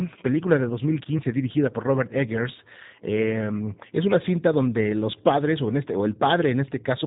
película de 2015 dirigida por Robert Eggers, em, es una cinta donde los padres, o, en este, o el padre en este caso,